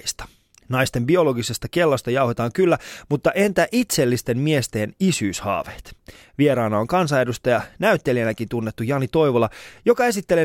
Naisten biologisesta kellosta jauhetaan kyllä, mutta entä itsellisten miesten isyyshaaveet? Vieraana on kansanedustaja, näyttelijänäkin tunnettu Jani Toivola, joka esittelee